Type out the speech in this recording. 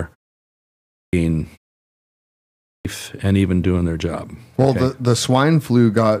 being safe and even doing their job. Well, okay? the, the swine flu got